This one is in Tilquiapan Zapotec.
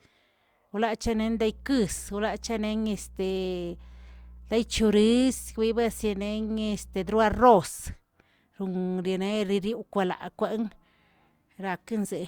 wlaachanen yelkuꞌs wlacheneꞌn este dey choris yibeseneꞌy este dua rroz kwalaa kweꞌn raꞌkeꞌn zee.